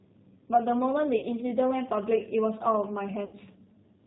but the moment the incident went public it was out of my hands